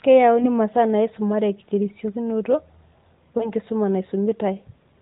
Keyauni masaa naisumaraki terisiokinoto wenkusuma naisumitai.